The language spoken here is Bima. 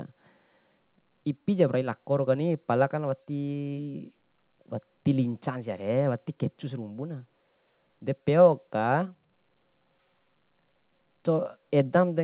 ipi japa rai lako kani palana wati wati lincana siake wati kecu sarumbu na. De peo ka, co edam de